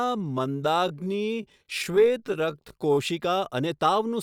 મંદાગ્નિ, શ્વેત રક્ત કોશિકા અને તાવનું